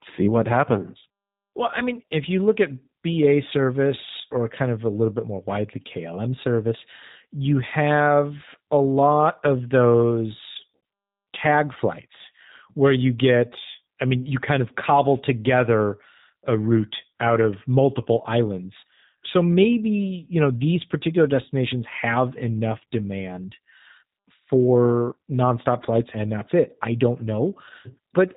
see what happens. Well, I mean, if you look at BA service or kind of a little bit more widely KLM service, you have a lot of those tag flights where you get, I mean, you kind of cobble together a route out of multiple islands. So maybe, you know, these particular destinations have enough demand for nonstop flights and that's it. I don't know. But